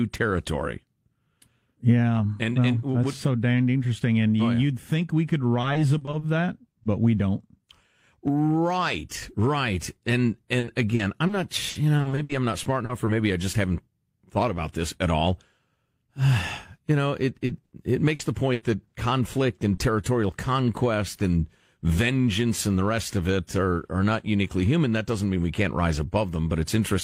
territory. Yeah, and, well, and that's what, so damned interesting. And oh, you, oh, yeah. you'd think we could rise above that, but we don't. Right, right. And and again, I'm not. You know, maybe I'm not smart enough, or maybe I just haven't thought about this at all. you know, it, it, it makes the point that conflict and territorial conquest and vengeance and the rest of it are, are not uniquely human. That doesn't mean we can't rise above them, but it's interesting.